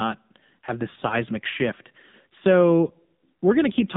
not have this seismic shift. So we're going to keep